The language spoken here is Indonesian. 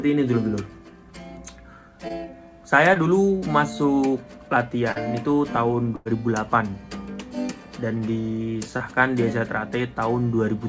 ini dulu-dulu. Saya dulu masuk latihan itu tahun 2008 dan disahkan di Asia Literate tahun 2013.